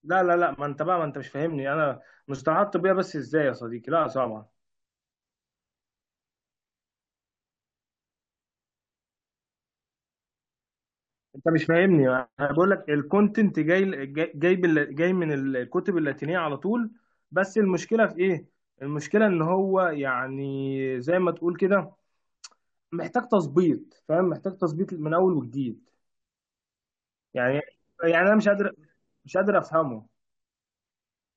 لا لا لا ما انت بقى ما انت مش فاهمني انا مصطلحات طبيه بس ازاي يا صديقي لا طبعا انت مش فاهمني انا بقول لك الكونتنت جاي جاي جاي بال- جاي من الكتب اللاتينيه على طول بس المشكله في ايه المشكله ان هو يعني زي ما تقول كده محتاج تظبيط فاهم محتاج تظبيط من اول وجديد يعني يعني انا مش قادر مش قادر افهمه